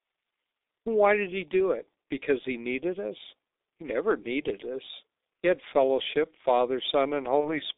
Why did he do it? Because he needed us? He never needed us. He had fellowship, Father, Son, and Holy